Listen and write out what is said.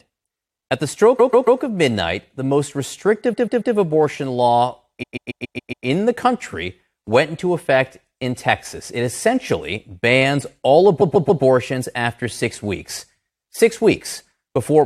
At the stroke of midnight, the most restrictive abortion law in the country went into effect in Texas. It essentially bans all abortions after six weeks. Six weeks before